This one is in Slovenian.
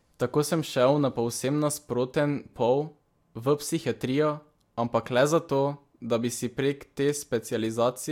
Tako sem šel na povsem nasproten pol, v psihiatrijo, ampak le zato, da bi si prek te specializacije